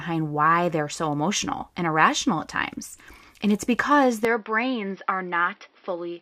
behind why they're so emotional and irrational at times. And it's because their brains are not fully